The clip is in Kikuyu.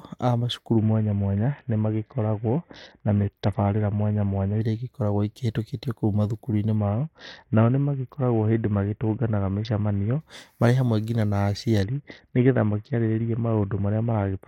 a macukuru mwanya mwanya, nĩmagĩkoragwo na tabarĩra mwanya mwanya iria ĩgĩkoragwo ĩkĩhĩtũkĩtio kũu mathukuru-inĩ mao, nao nĩmagĩkoragwo hĩndĩ magĩtũnganaga mĩcemanio, marĩ hamwe ngina na aciari nĩgetha makĩarĩrĩrie maũndũ marĩa maragĩbatara